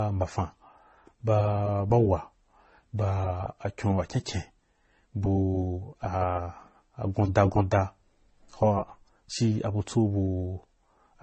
mbafan a ba wuwa ba akyon wa kyen kyen bu a gon da, gonda hoa ci abutso bu